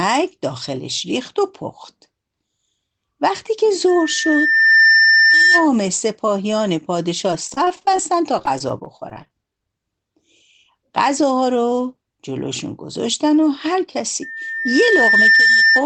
داخلش ریخت و پخت وقتی که زور شد تمام سپاهیان پادشاه صف بستن تا غذا بخورن غذاها رو جلوشون گذاشتن و هر کسی یه لغمه که میخورد